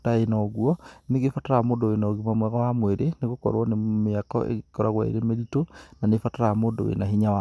ta ĩno ũguo, nĩgĩbataraga mũndũ wĩna ũgima mwega wa mwĩrĩ, nĩgũkorwo mĩako ĩgĩkoragwo ĩ mĩrĩtu na nĩ ĩbataraga mũndũ wĩna hinya wa